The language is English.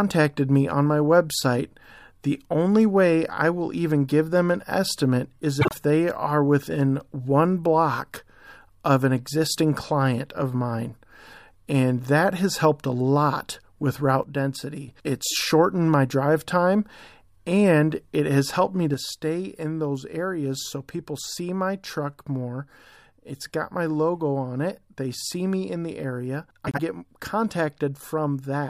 contacted me on my website, the only way I will even give them an estimate is if they are within one block of an existing client of mine. And that has helped a lot with route density. It's shortened my drive time and it has helped me to stay in those areas so people see my truck more. It's got my logo on it. They see me in the area. I get contacted from that.